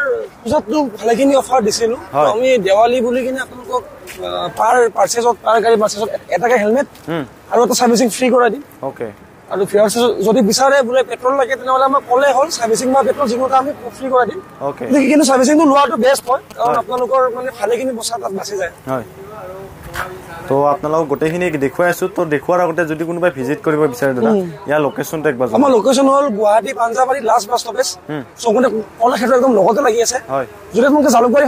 পিছততো ভালেখিনি অফাৰ দিছিলোঁ আমি দেৱালী বুলি কিনে আপোনালোকক পাৰ পাৰ্চেছত পাৰ গাড়ী পাৰ্চেছত এটাকৈ হেলমেট আৰু এটা চাৰ্ভিচিং ফ্ৰী কৰাই দিম অ'কে আৰু ফিয়াৰ যদি বিচাৰে বোলে পেট্ৰল লাগে তেনেহ'লে আমাক ক'লে হ'ল চাৰ্ভিচিং বা পেট্ৰল যিকোনো আমি ফ্ৰী কৰাই দিম কিন্তু চাৰ্ভিচিংটো লোৱাটো বেষ্ট হয় কাৰণ আপোনালোকৰ মানে ভালেখিনি বস্তু তাত বাচি যায় হয় তো আপোনালোকক গোটেইখিনিক দেখুৱাই আছো তো দেখুৱাৰ আগতে যদি কোনোবাই ভিজিট কৰিব বিচাৰে দাদা ইয়াৰ লোকেশ্যনটো একবাৰ আমাৰ লোকেশ্যন হ'ল Guwahati Panjabari last bus stoppage চকুনে কলক্ষেত্ৰ একদম লগতে লাগি আছে হয় যদি আপোনালোকে জালুকবাৰী